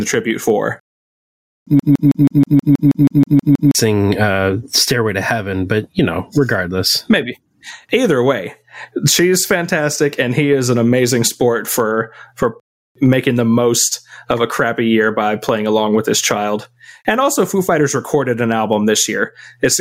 the tribute for. referencing uh, Stairway to Heaven, but you know, regardless, maybe. Either way, she's fantastic, and he is an amazing sport for for making the most of a crappy year by playing along with his child. And also, Foo Fighters recorded an album this year. It's